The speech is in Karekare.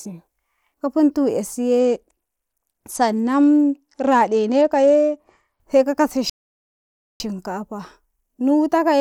ka funtu 'yasiyee sannam raɗene kayee se ka kase shinkafa nutakaye